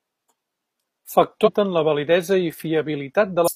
Factors augmenten la validesa i fiabilitat de l'entrevista.